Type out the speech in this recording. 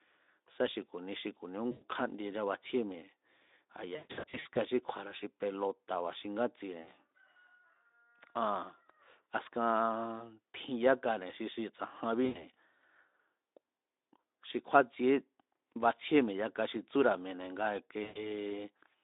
sá xi ku̱ni xi ku̱ni úngu kjándie nchabatsjíe mi̱e̱ a̱ ya̱ nchatsíska xí kju̱a̱ra̱ xi pelota̱ba̱ xi ngátsine̱ aa̱n askan tjin yákane̱ xi xi tsa̱janbíne̱ xi kjúátsieé bátsjíé mi̱e̱ yaka xi tsúra̱ mi̱e̱ne̱ nga i̱ke